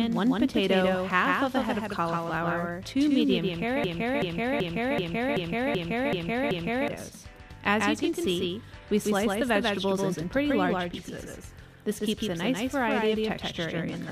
one potato, half of a head of cauliflower, two medium carrots, tomatoes. As you can see, we slice the vegetables into pretty large pieces. This keeps a nice variety of texture in the